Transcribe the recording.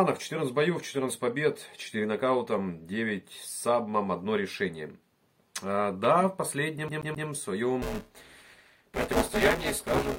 14 боев, 14 побед, 4 нокаутом, 9 сабмом, одно решением. Да, в последнем своем противостоянии, скажем, там